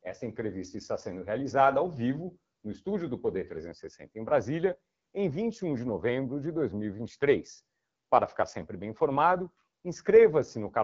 Essa entrevista está sendo realizada ao vivo no estúdio do Poder 360 em Brasília, em 21 de novembro de 2023. Para ficar sempre bem informado, inscreva-se no